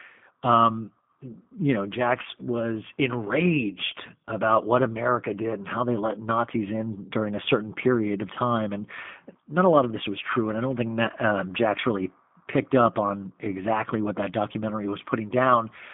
um, you know, Jax was enraged about what America did and how they let Nazis in during a certain period of time. And not a lot of this was true. And I don't think that, um, Jax really picked up on exactly what that documentary was putting down.